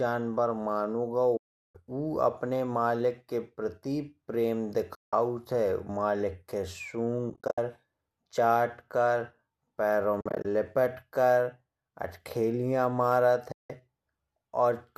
जानवर मानो गाओ ऊ अपने मालिक के प्रति प्रेम दिखाउत है। मालिक खे सूघकर चाटकर। पैरों में लिपटकर अठखेलिया मरत और